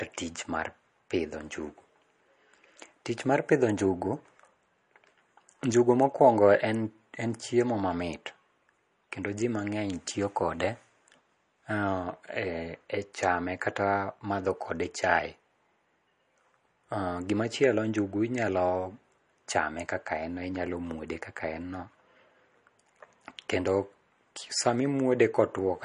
tich mar pidho njugu. Njugu mokwongo en chiemo mamit, kendo ji mang'eny tiyo kode e chame kata madho kode chaye. Gimachielo, njugu inyalo chame kaka en no, inyalo muode kaka en no, kendo sama imuode kotuwo